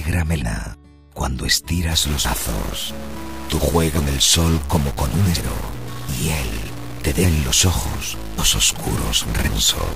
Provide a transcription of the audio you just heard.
negra melena cuando estiras los brazos. Tú juegas con el sol como con un estero y él te deja en los ojos dos oscuros remansos.